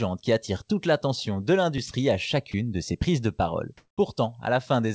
qui attire toute l'attention de l'industrie à chacune de ses prises de parole. Pourtant, à la fin des